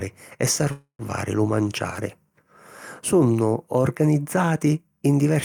e sarvari lu manciari. Sunnu organizzati in diversi